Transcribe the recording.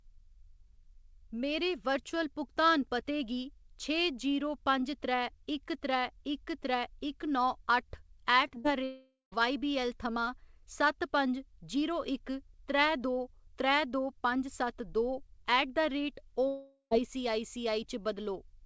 मेरे वर्चुअल भुगतान पते गी छे जीरो पंज त्रै इक त्रै इक त्रै इक नौ अट्ठ ऐट द वाईबीऐल्ल थमां सत्त पंज जीरो इक त्रै दो त्रै दो पंज सत्त दो ऐट द रेट सीआईसीई च बदलो।